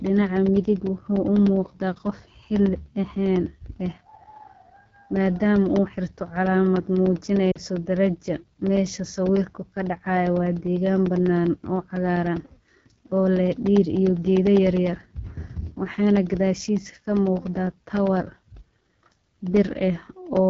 dhinaca midig wuxuu u muqdaa qof xilli ahaan eh madaama uu xirte calaamad mujineysa darajo . Meshu sawirka ka dhacaayo waa degaan banaan oo cagaaran oo leh dhir iyo geedo yaryar, waxaana gadashiisa ka muqdaa tawal bir eh oo